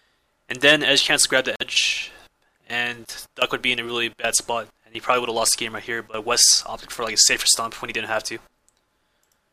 And then Edge cancel grabbed the edge and Duck would be in a really bad spot and he probably would have lost the game right here, but Wes opted for like a safer stomp when he didn't have to.